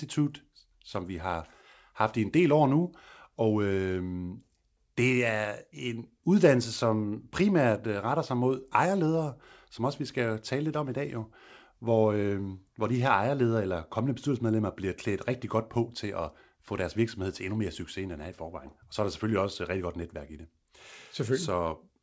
Institute, som vi har haft i en del år nu. Og øh, det er en uddannelse, som primært øh, retter sig mod ejerledere, som også vi skal tale lidt om i dag jo, hvor, øh, hvor de her ejerledere eller kommende bestyrelsesmedlemmer bliver klædt rigtig godt på til at få deres virksomhed til endnu mere succes, end den er i forvejen. Og så er der selvfølgelig også et rigtig godt netværk i det. Selvfølgelig. Så,